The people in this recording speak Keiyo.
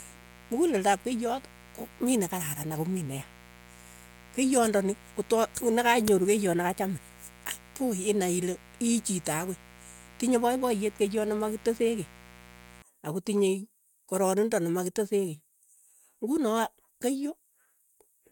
mukuleldap keiyot ko mii ne kakaran ako mii neya, keiyondoni kota nakainyoru keiyot nakachamin, aa puooi, inai ile ii chiito akoi, tinye poipoyeet keiyoot ne makitesee kei, akotinyei kororindo nimakitese kei, ng'uno keiyo